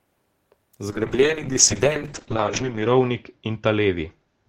Zgrbljeni disident, Lažni mirovnik in Ta Levi.